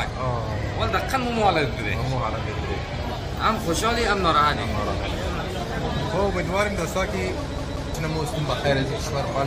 ولی دقیقا مو حالت بده هم خوشحالی هم ناراحتی امیدواریم دوستا که شنما استون بخیر از کشور